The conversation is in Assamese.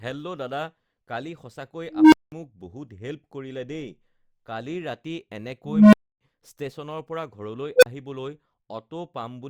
হেল্ল' দাদা কালি সঁচাকৈ মোক বহুত হেল্প কৰিলে দেই কালি ৰাতি এনেকৈ ষ্টেচনৰ পৰা ঘৰলৈ আহিবলৈ অ'টো পাম